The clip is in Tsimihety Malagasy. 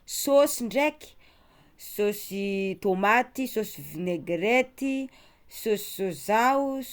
saosy ndraiky, saosy tômaty, saosy vinegrety, saosy sôza,